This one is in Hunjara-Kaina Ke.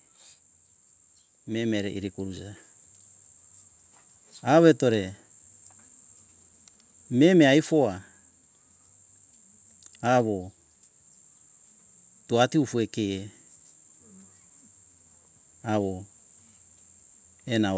memere iriri kuruja awetore meme aifoa awo toati ufoikehe awo ena